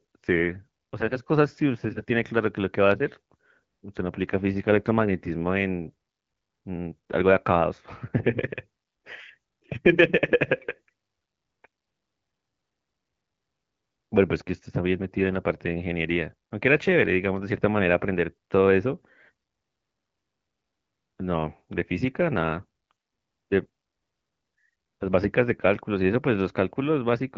sí. O sea, esas cosas, si usted ya tiene claro que lo que va a hacer, usted no aplica física electromagnetismo en mm, algo de acabados. Bueno, pues que usted está bien metido en la parte de ingeniería. Aunque era chévere, digamos, de cierta manera, aprender todo eso. No, de física, nada. Las básicas de cálculos y eso, pues los cálculos básicos